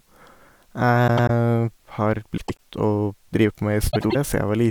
Jeg har likt å drive på med historie sia jeg var